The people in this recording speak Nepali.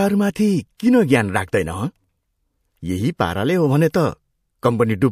कुराहरूमाथि किन ज्ञान राख्दैन, हँ? यही पाराले हो भने त कम्पनी